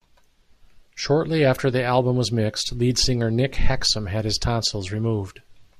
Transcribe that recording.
Shortly after the album was mixed, lead singer Nick Hexum had his tonsils removed.